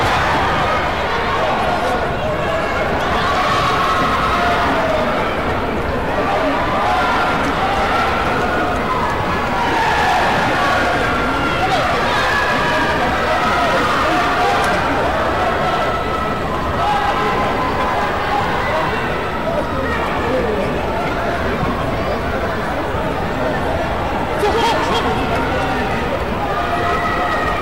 做好，做好。